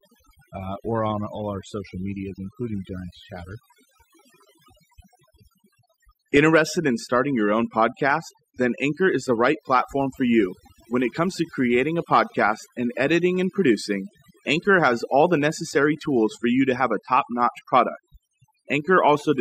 uh, or on all our social medias, including Giants Chatter. Interested in starting your own podcast? Then Anchor is the right platform for you. When it comes to creating a podcast and editing and producing Anchor has all the necessary tools for you to have a top notch product. Anchor also